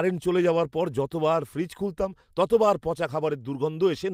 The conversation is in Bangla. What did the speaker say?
কারেন্ট চলে যাওয়ার পর যতবার ফ্রিজ খুলতাম, ততবার পচা খাবারের দুর্গন্ধ এসে